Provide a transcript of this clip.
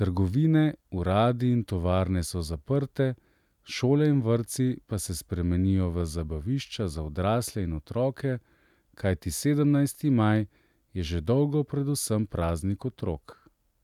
Trgovine, uradi in tovarne so zaprte, šole in vrtci pa se spremenijo v zabavišča za odrasle in otroke, kajti sedemnajsti maj je že dolgo predvsem praznik otrok.